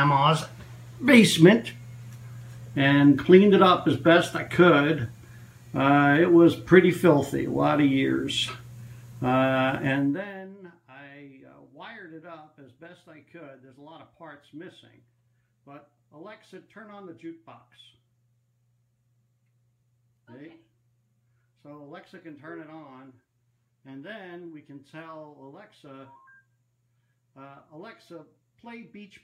Grandma's basement and cleaned it up as best I could. Uh, it was pretty filthy, a lot of years. Uh, and then I uh, wired it up as best I could. There's a lot of parts missing. But Alexa, turn on the jukebox. Okay. Hey. So Alexa can turn it on and then we can tell Alexa, uh, Alexa, play Beach